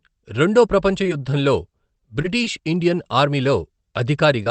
రెండో ప్రపంచ యుద్ధంలో బ్రిటీష్ ఇండియన్ ఆర్మీలో అధికారిగా